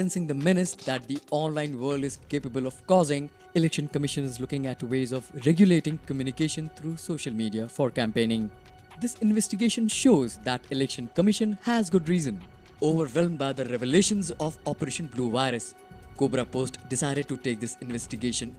Sensing the menace that the online world is capable of causing, Election Commission is looking at ways of regulating communication through social media for campaigning. This investigation shows that Election Commission has good reason Overwhelmed by the revelations of Operation Blue Virus, Cobra Post decided to take this investigation